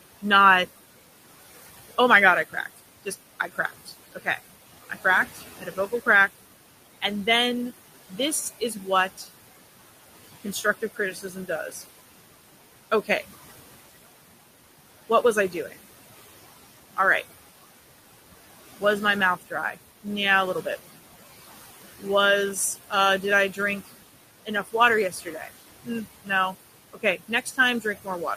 Not, oh my God, I cracked. Just, I cracked. Okay. I cracked. I had a vocal crack. And then this is what constructive criticism does. Okay. What was I doing? All right. Was my mouth dry? Yeah, a little bit. Was uh did I drink enough water yesterday? Mm, no. Okay, next time drink more water.